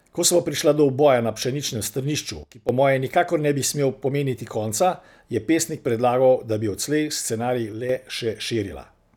Ko sva prišla do uboja na pšeničnem strnišču, ki po moje nikakor ne bi smel pomeniti konca, je pesnik predlagal, da bi odslej scenarij le še širila.